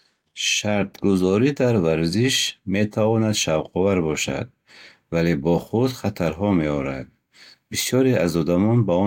Шартгузорӣ дар варзиш метавонад шавқовар бошад, вале бо худ хатарҳо меорад. Бисёре аз одамон ба он